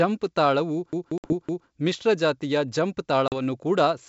ಝಂಪ್ ತಾಳವು ಮಿಶ್ರ ಜಾತಿಯ ಝಂಪ್ ತಾಳವನ್ನು ಕೂಡ